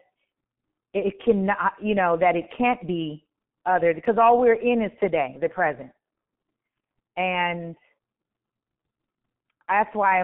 it cannot, you know, that it can't be other because all we're in is today, the present. And that's why